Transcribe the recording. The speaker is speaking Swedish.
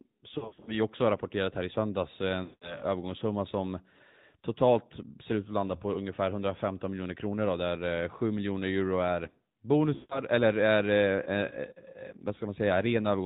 så som vi också har rapporterat här i söndags, en övergångssumma som totalt ser ut att landa på ungefär 115 miljoner kronor då, där 7 eh, miljoner euro är bonusar, eller är, eh, vad ska man säga, ren